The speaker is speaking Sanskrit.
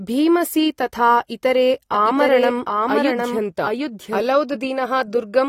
भीमसी तथा इतरे आमरणम् अयुध्यन्त, अलौद् दीनः दुर्गं